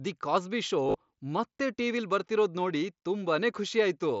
The Cosby show ಮತ್ತೆ ಟಿ.ವಿ.ಲ್ ಬರ್ತಿರೋದ್ ನೋಡಿ ತುಂಬಾನೇ ಖುಷಿ ಆಯ್ತು.